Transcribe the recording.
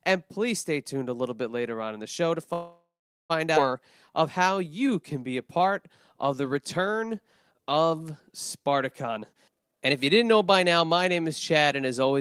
And please stay tuned a little bit later on in the show to find out more of how you can be a part of the return of Spartacon. And if you didn't know by now, my name is Chad, and as always,